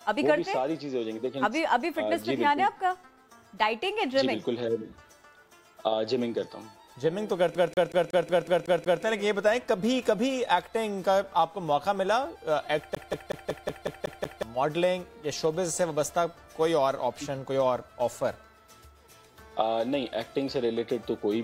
अभी करते हैं सारी चीजें हो जाएंगी देखिए अभी अभी फिटनेस पे ध्यान है आपका डाइटिंग है जिमिंग बिल्कुल है आ, जिमिंग करता हूँ जिमिंग तो करते हैं लेकिन ये बताएं कभी कभी एक्टिंग का आपको मौका मिला एक्टिंग मॉडलिंग या शोबिज से वस्ता कोई और ऑप्शन कोई और ऑफर आ, नहीं एक्टिंग से रिलेटेड तो कोई